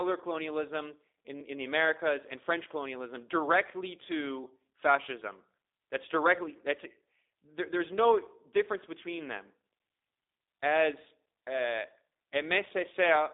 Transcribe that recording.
settler colonialism in, in the Americas and French colonialism directly to fascism that's directly that's there, there's no difference between them as uh, Aimé